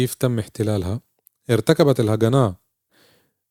كيف تم احتلالها ارتكبت الهجناء